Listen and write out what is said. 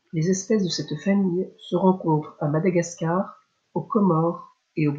Les espèces de cette famille se rencontrent à Madagascar, aux Comores et au